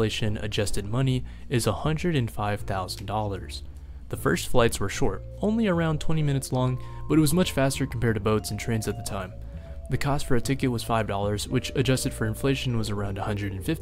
inflation adjusted money is $105,000. The first flights were short, only around 20 minutes long, but it was much faster compared to boats and trains at the time. The cost for a ticket was $5, which adjusted for inflation was around $115.